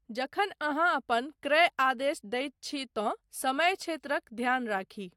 जखन अहाँ अपन क्रय आदेश दैत छी तँ समय क्षेत्रक ध्यान राखी।